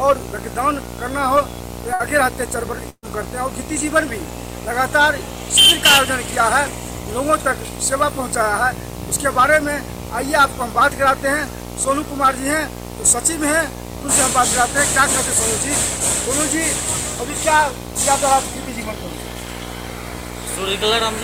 और रक्तदान करना हो वे तो आगे रहते हैं चढ़ बढ़ के काम करते हैं और गीति जीवन भी लगातार शिविर का आयोजन किया है लोगों तक सेवा पहुंचाया है उसके बारे में आइए आपको हम बात कराते हैं सोनू कुमार जी हैं तो सचिव हैं उनसे हम बात कराते हैं क्या कहते सोनू जी सोनू जी अभी क्या किया जा रहा गीति जीवन को सूर्यकला राम जी